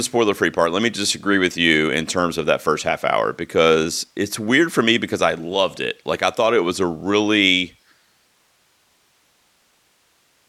spoiler free part let me disagree with you in terms of that first half hour because it's weird for me because i loved it like i thought it was a really emotional connection